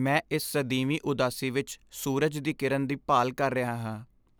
ਮੈਂ ਇਸ ਸਦੀਵੀ ਉਦਾਸੀ ਵਿੱਚ ਸੂਰਜ ਦੀ ਕਿਰਨ ਦੀ ਭਾਲ ਕਰ ਰਿਹਾ ਹਾਂ।